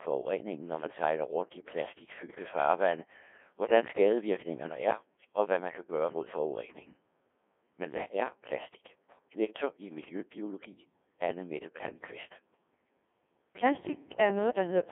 forureningen, når man sejler rundt i plastikfyldte farvande, hvordan skadevirkningerne er, og hvad man kan gøre mod forureningen. Men hvad er plastik? Lektor i miljøbiologi, Anne Mette Palmqvist. Plastik er noget, der hedder